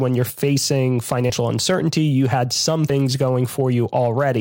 when you're facing financial uncertainty. You had some things going for you already